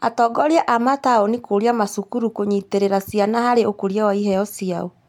Atongoria a mataũni kũria macukuru kũnyitĩrĩra ciana harĩ ũkũria wa iheo ciao